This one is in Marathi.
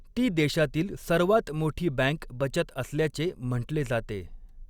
ती देशातील सर्वात मोठी बँक बचत असल्याचे म्हटले जाते.